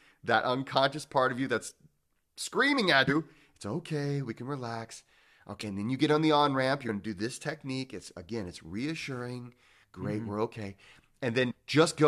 that unconscious part of you that's screaming at you, it's okay, we can relax. Okay, and then you get on the on ramp, you're going to do this technique. It's again, it's reassuring. Great, mm-hmm. we're okay. And then just go